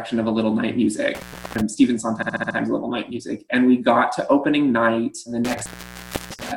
of A Little Night Music, um, Stephen Sondheim's Little Night Music, and we got to opening night, and the